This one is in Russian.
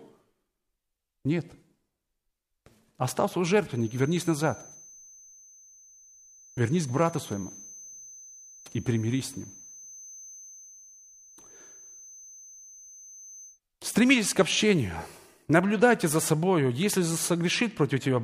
Нет – Остался у жертвенника, вернись назад. Вернись к брату своему и примирись с ним. Стремитесь к общению, наблюдайте за собою. Если согрешит против тебя